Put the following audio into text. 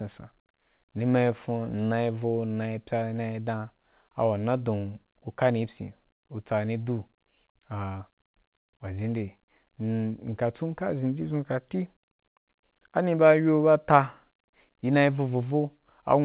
san, ni mai fun inayi vo, ina pya, ina dan, wana don ku kani pyin, kutsaí ni du wajin de. Nka chon nka zhen ji dzun kati ani bayo baita inayi vo vo vo, anwu